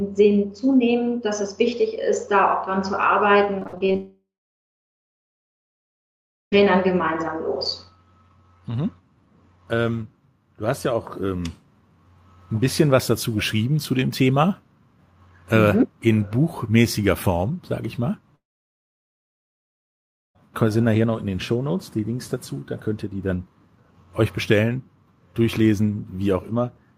sehen zunehmend, dass es wichtig ist, da auch dran zu arbeiten und gehen Trainern gemeinsam los. Mhm. Ähm, du hast ja auch ähm, ein bisschen was dazu geschrieben zu dem Thema, äh, mhm. in buchmäßiger Form, sage ich mal. sind nachher noch in den Shownotes, die Links dazu, da könnt ihr die dann euch bestellen, durchlesen, wie auch immer.